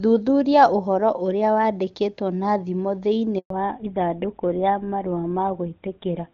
Thuthuria ũhoro ũrĩa wandĩkĩtwo na thimũ thĩinĩ wa ithandũkũ rĩa marũa ma gwĩtĩkĩra